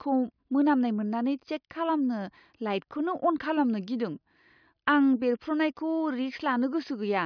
मोनामनाय मोन्नानै चेक खालामनो लाइटखौनो अन खालामनो गिदों। आं बेरफ्रुनायखौ रिस्क लानो गोसो गैया।